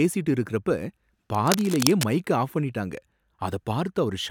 பேசிட்டு இருக்குறப்ப பாதிலயே மைக்க ஆஃப் பண்ணிட்டாங்க, அத பார்த்து அவரு